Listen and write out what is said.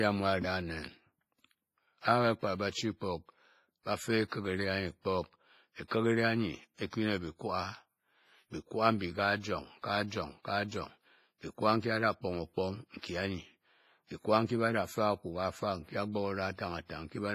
a ma’ ráá rea a’ man ba-chi kpók, bafe ékéké, anyi e-kekere anyi e-ku ne bikwáá nbyi ko-azong-ké-azong, kikwa nkyi a'da kpng-o-kpong nkyi anyi, kikwa nkyi